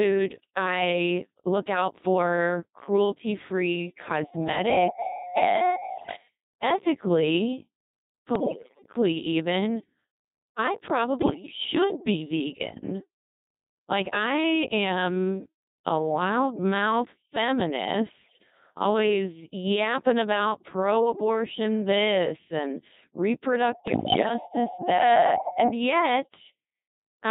food. I look out for cruelty free cosmetics and ethically, politically, even, I probably should be vegan. Like, I am a loudmouth feminist, always yapping about pro abortion this and reproductive justice that. And yet,